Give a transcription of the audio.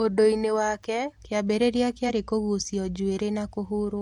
Ũndũ-inĩ wake, kĩambĩrĩria kĩarĩ kũgucĩo njuĩrĩ na kũhũrũo.